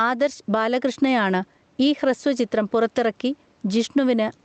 ആദർശ് ബാലകൃഷ്ണയാണ് ഈ ഹ്രസ്വചിത്രം പുറത്തിറക്കി ജിഷ്ണുവിന്